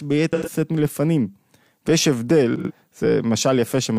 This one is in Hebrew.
ביתר שאת מלפנים. ויש הבדל זה משל יפה שמביא